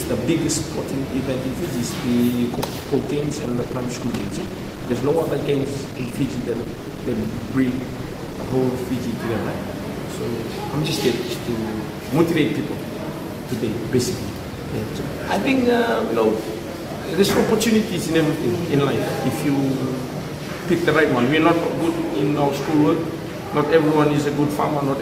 the biggest sporting event in Fiji the co, co games and the primary school games. Eh? There's no other games in Fiji that then bring the whole Fiji together. So I'm just here to motivate people today, basically. I think, uh, you know, there's opportunities in everything in life if you pick the right one. We're not good in our schoolwork. Not everyone is a good farmer, not